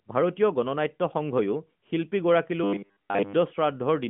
ভাৰতীয় গণনাট্য সংঘয়ো শিল্পী গৰাকীলৈ আদ্যশ্ৰাদ্ধৰ